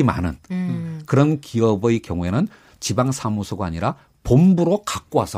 많은 음. 그런 기업의 경우에는 지방 사무소가 아니라 본부로 갖고 와서